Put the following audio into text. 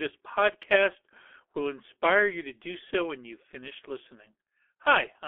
this podcast will inspire you to do so when you've finished listening. Hi,